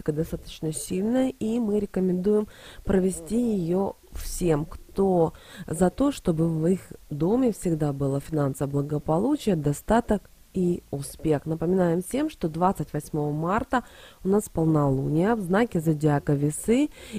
достаточно сильная, и мы рекомендуем провести ее всем, кто за то, чтобы в их доме всегда было финансовое благополучие, достаток и успех. Напоминаем всем, что 28 марта у нас полнолуние в знаке зодиака весы